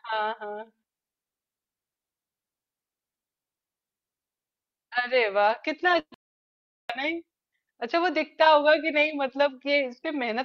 हाँ हाँ अरे वाह कितना अच्छा नहीं अच्छा वो दिखता होगा कि नहीं मतलब कि इसमें मेहनत